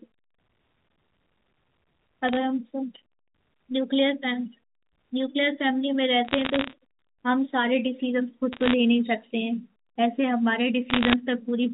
अगर हम सब न्यूक्लियर फैम, न्यूक्लियर फैमिली में रहते हैं तो हम सारे डिसीजंस खुद तो ले नहीं सकते हैं ऐसे हमारे डिसीजंस पे पूरी